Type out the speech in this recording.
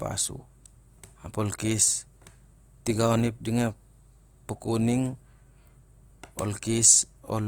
kabas u ol kes tingau odi ding a pukun ning, ol kes,